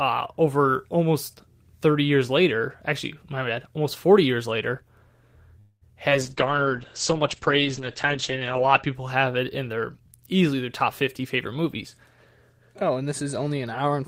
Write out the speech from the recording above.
uh, over almost 30 years later, actually, my bad, almost 40 years later has garnered so much praise and attention, and a lot of people have it in their easily their top 50 favorite movies. Oh, and this is only an hour and